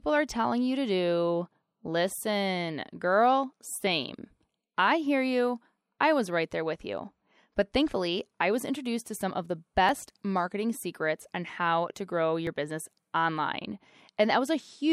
are telling you to do. Listen, girl, same. I hear you. I was right there with you. But thankfully, I was introduced to some of the best marketing secrets on how to grow your business online. And that was a